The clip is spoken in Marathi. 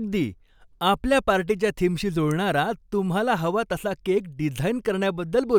अगदी! आपल्या पार्टीच्या थीमशी जुळणारा तुम्हाला हवा तसा केक डिझाइन करण्याबद्दल बोलू